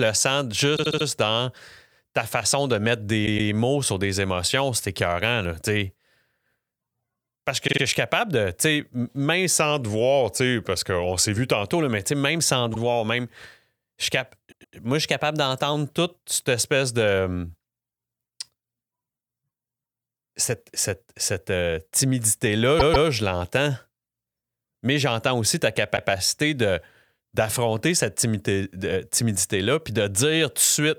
le sens juste dans ta façon de mettre des mots sur des émotions, c'est écœurant, là, Parce que je suis capable de, sais, même sans te voir, sais, parce qu'on s'est vu tantôt, là, mais sais, même sans te voir, même. Je cap moi, je suis capable d'entendre toute cette espèce de. Hum, cette, cette, euh, timidité-là, je l'entends. Mais j'entends aussi ta capacité de d'affronter cette timidité-là, puis de dire tout de suite,